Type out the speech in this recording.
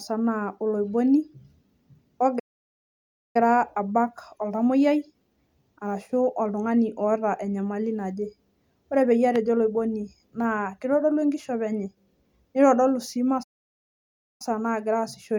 aasa naa oloiboni ogira abak oltamoyiai arashu oltungani oota enyamali naje . Ore peyie atejo oloiboni naa kitodolu enkishopo enye , nitodolu sii imasaa nagira aasishore